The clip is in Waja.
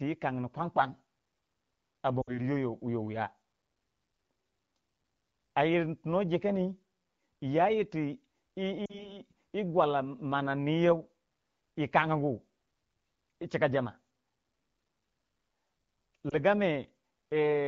tu yi khannni kwankwan a bongo, yirr yoh yoh wiya adin nuwa jeke ni ya yirti e gwala swalan manang nii yọu yi kangu yi cika jama ligame